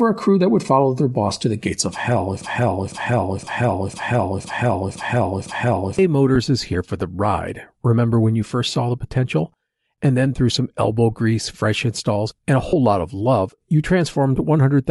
for a crew that would follow their boss to the gates of hell if eBay Motors is here for the ride. Remember when you first saw the potential? And then through some elbow grease, fresh installs, and a whole lot of love, you transformed 100,000